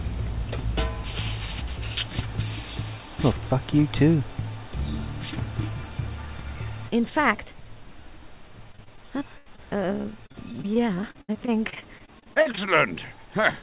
Well, oh, fuck you too. In fact... Huh? Uh, yeah, I think... Excellent! Huh.